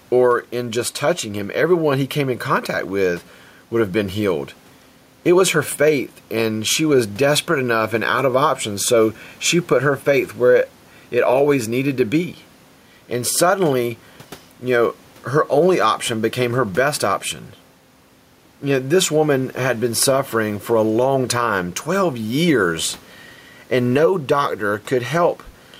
or in just touching him, everyone he came in contact with would have been healed. It was her faith, and she was desperate enough and out of options, so she put her faith where it, it always needed to be. And suddenly, you know, her only option became her best option. You know, this woman had been suffering for a long time 12 years and no doctor could help.